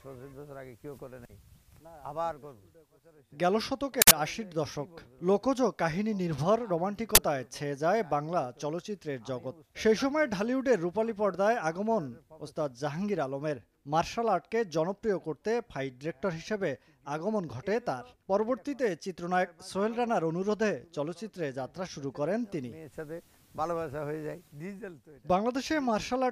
পঁচিশ বছর আগে কেউ করে নাই আবার করব গেল শতকের আশির দশক লোকজ কাহিনী নির্ভর রোমান্টিকতায় ছেয়ে যায় বাংলা চলচ্চিত্রের জগৎ সেই সময় ঢালিউডের রূপালী পর্দায় আগমন ওস্তাদ জাহাঙ্গীর আলমের মার্শাল আর্টকে জনপ্রিয় করতে ফাইট ডিরেক্টর হিসেবে আগমন ঘটে তার পরবর্তীতে চিত্রনায়ক সোহেল রানার অনুরোধে চলচ্চিত্রে যাত্রা শুরু করেন তিনি ভালোবাসা হয়ে যায় ডিজিটাল তো বাংলাদেশে মার্শাল